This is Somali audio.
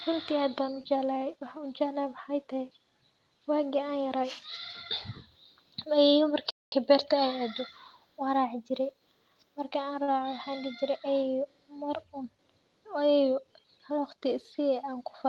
Runti aad ban ujeclaxay, waxa ujeclaxay waxay texee, wagii an yaray , ayeyo markay berta ay adoo wan racii jire, marki an racoo waxan dixijire ayeyo Mar un ayeyo xal wagti isii an kufalo,